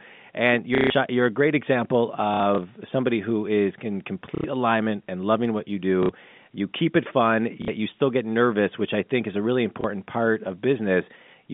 and you're sh- you're a great example of somebody who is in complete alignment and loving what you do. You keep it fun, yet you still get nervous, which I think is a really important part of business. You